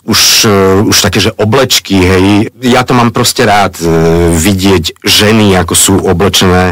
už, e, už také, že oblečky, hej. Ja to mám proste rád, e, vidieť ženy, ako sú oblečené.